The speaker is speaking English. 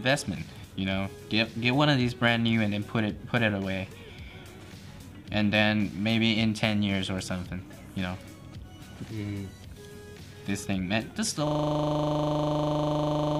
investment. You know, get get one of these brand new and then put it put it away and then maybe in 10 years or something, you know. Mm. This thing, man, this is the